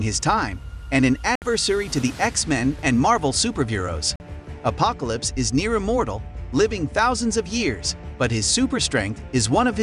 his time and an adversary to the X-Men and Marvel superheroes. Apocalypse is near immortal, living thousands of years, but his super strength is one of